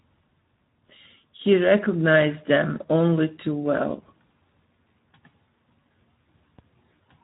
He recognised them only too well.